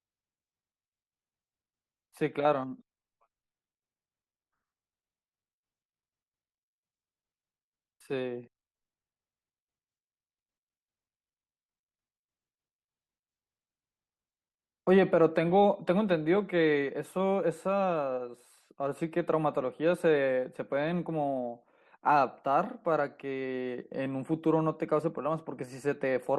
Sí, claro. Sí. Oye, pero tengo, tengo entendido que eso, esas, ahora sí que traumatologías se, se pueden como adaptar para que en un futuro no te cause problemas, porque si se te forma